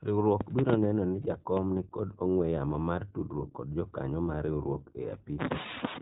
riwruok biro neno ni jakom nikod ong'we yamo mar tudruok kod jokanyo mar riwruok e apise